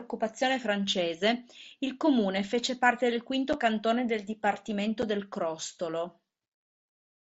l'occupazione francese il comune fece parte del V Cantone del Dipartimento del Crostolo.